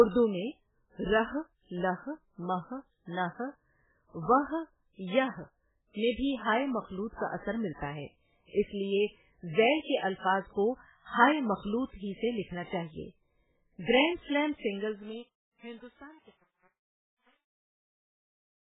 اردو میں رھ، لھ، مھ، نھ، وھ، یھ میں بھی ہائے مخلوط کا اثر ملتا ہے اس لیے ذیل کے الفاظ کو ہائے مخلوط ہی سے لکھنا چاہیے گرینڈ سلیم سنگلز میں ہندوستان کی قسمت غیر متاثر کن رہی ہے، ۔